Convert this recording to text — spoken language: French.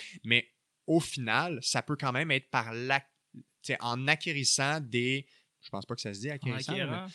Mais au final, ça peut quand même être par l'actualité en acquérissant des. Je pense pas que ça se dit acquérissant. En acquérant.